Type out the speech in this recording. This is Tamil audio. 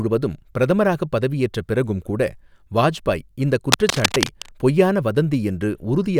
முழுவதும், பிரதமராக பதவியேற்ற பிறகும் கூட, வாஜ்பாய் இந்தக் குற்றச்சாட்டை பொய்யான வதந்தி என்று உறுதியாகக்